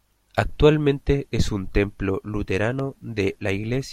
Actualmente es un templo luterano de la Iglesia